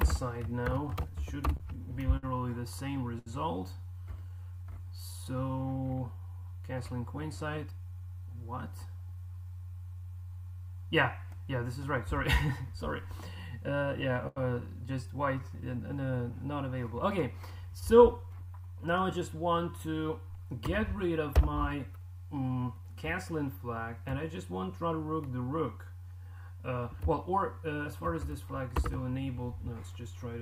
Queenside now. It should be literally the same result. So castling Queenside, what? Yeah, yeah, this is right. Sorry, sorry. Uh, yeah, uh, just white and uh, not available. Okay. So now I just want to get rid of my um, mm, castling flag and I just want to run rook the rook. Uh, well, or uh, as far as this flag is still enabled, let's just try to,